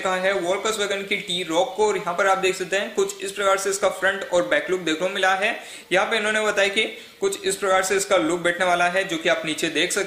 देखा है Volkswagen की टी रॉक को और यहाँ पर आप देख सकते हैं कुछ इस प्रकार से इसका फ्रंट और बैकलुक देखने को मिला है यहाँ पे इन्होंने बताया कि कुछ इस प्रकार से इसका लुक बैठने वाला है जो कि आप नीचे देख सकते